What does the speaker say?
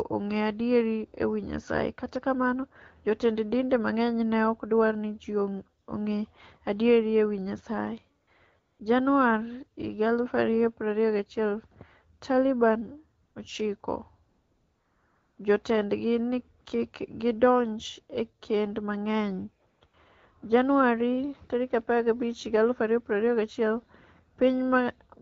ong'e adiera e wi Nyasaye. Kata kamano, jotend dinde mang'eny ne ok dwar ni ji ong'e adiera e wi Nyasaye. Jan. 2021 Taliban ochiko jotendgi ni kik gidonj e kend mang'eny. Jan. 15 2021 Piny ma